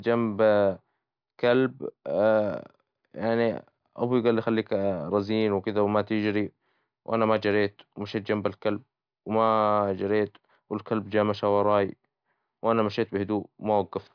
جنب كلب يعني أبوي قال لي: خليك رزين وكذا وما تجري وأنا ما جريت ومشيت جنب الكلاب وما جريت والكلب جا مشى وراي، وأنا مشيت بهدوء وما وقفت.